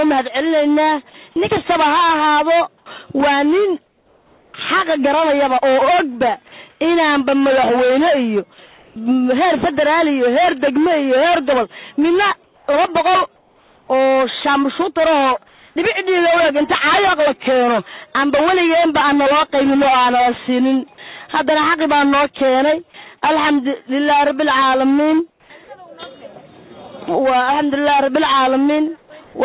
u mahad celinaynaa nin kastaba ha ahaado waa nin xaqa garanayaba oo ogba inaanba madaxweyne iyo heer federaal iyo heer degme iyo heer gobol midna shaamba shuutarahoo dhibicdhiiga inta caayaq la keeno amba weligeenba aan naloo qaybin oo aanala siinin haddana xaqi baa noo keenay alxamdulilaahi rabbilcaalamiin waa alxamdulilaahi rabbilcaalamiin